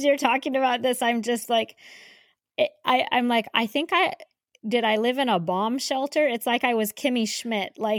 you're talking about this i'm just like eh, i i'm like i think i did I live in a bomb shelter? It's like I was Kimmy Schmidt, like